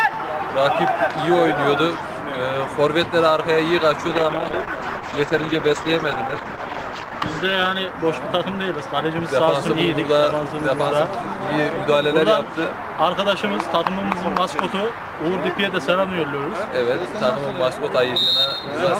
Rakip iyi oynuyordu. Ee, forvetler arkaya iyi kaçıyordu ama yeterince besleyemediler. Biz de yani boş bir takım değiliz. Kalecimiz sağ olsun iyiydi. iyi müdahaleler Buradan yaptı. Arkadaşımız, takımımızın maskotu Uğur Dipi'ye de selam yolluyoruz. Evet, takımın maskot ayırına bize